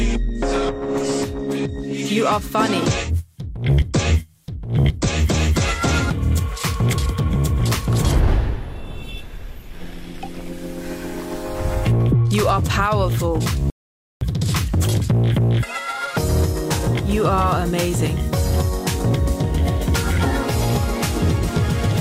You are funny. You are powerful. You are amazing.